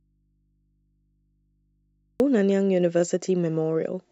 Old Nanyang University Memorial